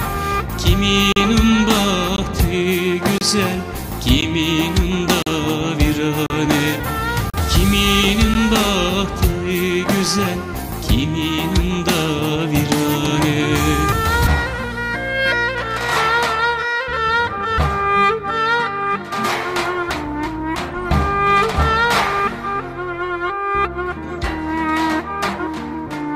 Kiminin bahtı güzel Kiminin da virane Kiminin bahtı güzel Kiminin